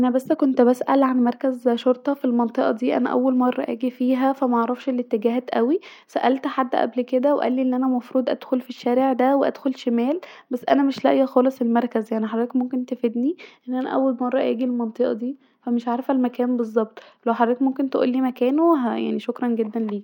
انا بس كنت بسأل عن مركز شرطه في المنطقه ديه انا اول مره اجي فيها ف معرفش الإتجاهات اوي وسالت حد قبل كدا قالي أن انا مفروض ادخل في الشارع ده وادخل شمال بس انا لاقيه خالص المركز ف حضرتك ممكن تاخدني لاني انا اول مره احس المنطقه ديه ف مش عارفه المكان بالظبط لو حضرتك ممكن تقولي مكانه ف شكرا جدا ليك